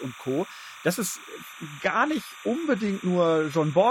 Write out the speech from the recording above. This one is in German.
und Co., dass es äh, gar nicht unbedingt nur John Borg